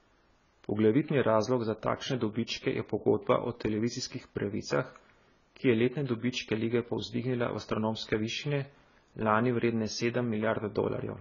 Poglavitni razlog za takšne dobičke je pogodba o televizijskih pravicah, ki je letne dobičke lige povzdignila v astronomske višine, lani vredne sedem milijard dolarjev.